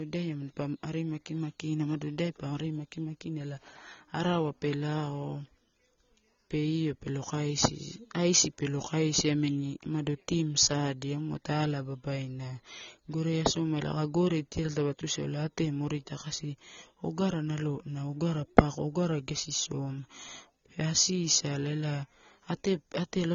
idai nalo mampa ari makimakina. Umada idai pa ari marki, markina ela arawa pe lao, pe io, io pelo kaisi, iceci pelo kaisia amini umada team sala muatae ala babaina. Gore asoma ela aka gore tialai taupa tuisau ela ate morita kasi ogara nalo, na ogara pako ogara gesisoma. Pe asisala ela ate ate